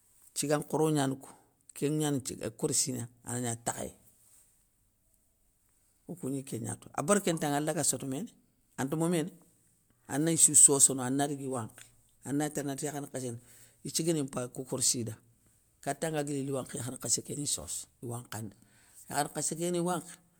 tiga nkhoro gnani kou, kénignan korssina, ana gna takhayé, okou gni kégna tou. a bérké ntanŋa alaga sotoméné, anta moméné, anissou sosona ana dagui wankhi, andagni télé anati yakhari nkhassé nda, itigani mpayi kou korssi da, katan nga guili yili wankhi, yakhari nkhassé kéni soso iwankha nda, yakhari nkhassé ké guéni wankhi,